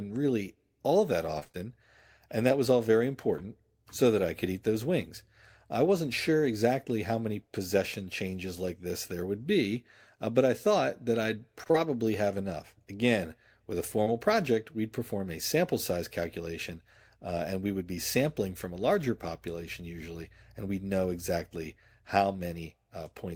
really all that often. And that was all very important so that I could eat those wings. I wasn't sure exactly how many possession changes like this there would be, uh, but I thought that I'd probably have enough. Again, with a formal project, we'd perform a sample size calculation, uh, and we would be sampling from a larger population usually, and we'd know exactly how many uh, points